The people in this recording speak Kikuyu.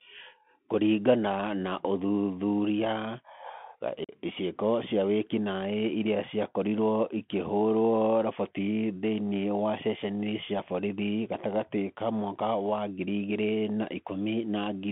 Kũringana na ũthuthuria, ciĩko cia wĩkinaĩ irĩa ciakorirwo ikĩhũrwo roboti thĩiniĩ wa ceceni cia borithi gatagatĩ ka mwaka wa ngiri igĩrĩ na ikũmi na ngiri